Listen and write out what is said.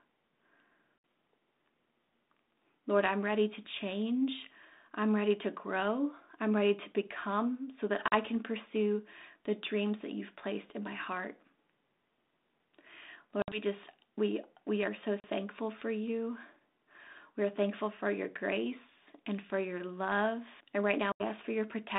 Lord, I'm ready to change. I'm ready to grow. I'm ready to become so that I can pursue the dreams that you've placed in my heart. Lord, just we we are so thankful for you. We are thankful for your grace and for your love. And right now ask for your